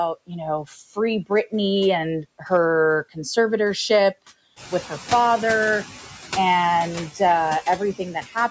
you know, Free Britney and her conservatorship with her father and uh, everything that